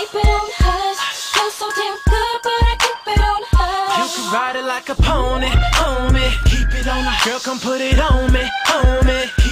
keep it on the hush. Feel so damn good, but I keep it on the hush. You can ride it like a pony. Girl, come put it on me, on me.